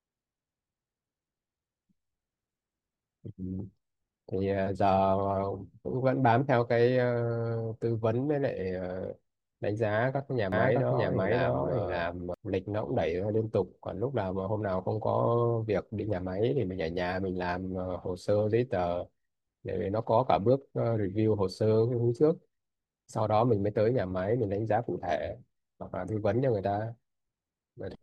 Ừ. thì à, giờ cũng vẫn bám theo cái ờ, tư vấn với lại ờ, đánh giá các cái nhà máy đó thì làm ờ, lịch nó cũng đẩy ra liên tục còn lúc nào mà hôm nào không có việc đi nhà máy thì mình ở nhà mình làm ờ, hồ sơ giấy tờ để nó có cả bước ờ, review hồ sơ cái hôm trước sau đó mình mới tới nhà máy mình đánh giá cụ thể hoặc là tư vấn cho người ta Mà